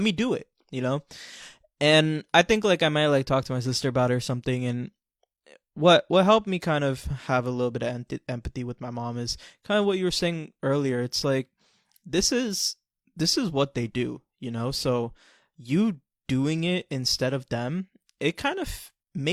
me do it you know and i think like i might like talk to my sister about or something and what what helped me kind of have a little bit of ent- empathy with my mom is kind of what you were saying earlier it's like this is this is what they do you know so you doing it instead of them it kind of makes